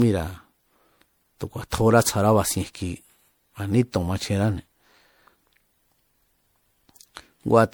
míra̱ tu̱ kju̱a̱tjórá tsjará basien jki, a̱ ní to̱n machjenráne̱ ngua̱